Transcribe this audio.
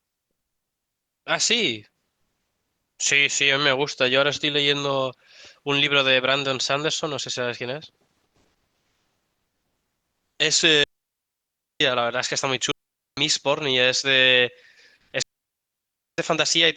Ah, sí. Sí, sí, a mí me gusta. Yo ahora estoy leyendo un libro de Brandon Sanderson. No sé si sabes quién es. Es, eh, la verdad es que está muy chulo. Mistborn y es de Es de fantasía y